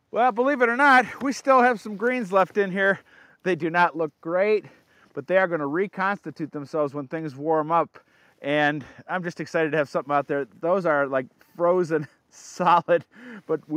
Well, believe it or not, we still have some greens left in here. They do not look great, but they are gonna reconstitute themselves when things warm up. And I'm just excited to have something out there. Those are like frozen solid, but we